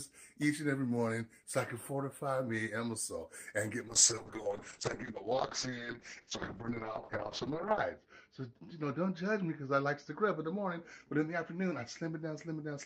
each and every morning so I can fortify me and my soul and get myself going so I can get my walks in so I can burn it off and also my rides. So, you know, don't judge me because I likes to grab in the morning, but in the afternoon I slim it down, slim it down,